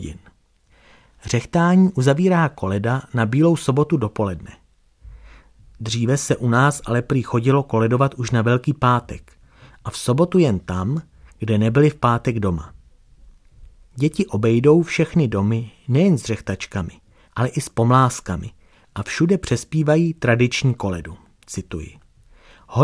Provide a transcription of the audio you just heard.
hodin. Řechtání uzavírá koleda na Bílou sobotu dopoledne. Dříve se u nás ale prý chodilo koledovat už na Velký pátek a v sobotu jen tam, kde nebyli v pátek doma. Děti obejdou všechny domy nejen s řechtačkami, ale i s pomláskami a všude přespívají tradiční koledu. Cituji. Hody,